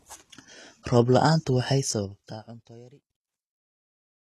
Roob la'aantu waxay sababtaa cunto yari.